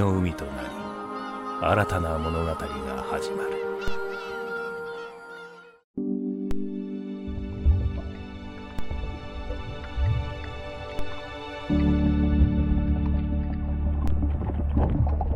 の海となり新たな物語が始まる